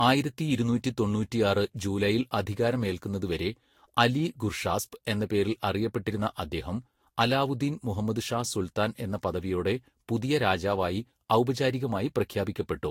ആയിരത്തി ഇരുനൂറ്റി തൊണ്ണൂറ്റിയാറ് ജൂലൈയിൽ അധികാരമേൽക്കുന്നതുവരെ അലി ഗുർഷാസ്പ് എന്ന പേരിൽ അറിയപ്പെട്ടിരുന്ന അദ്ദേഹം അലാവുദ്ധീൻ മുഹമ്മദ് ഷാ സുൽത്താൻ എന്ന പദവിയോടെ പുതിയ രാജാവായി ഔപചാരികമായി പ്രഖ്യാപിക്കപ്പെട്ടു.